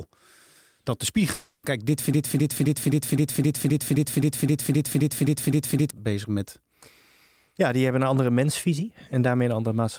dat te spiegelen. kijk, dit vind bezig met ja, die hebben een andere mensvisie en daarmee een andere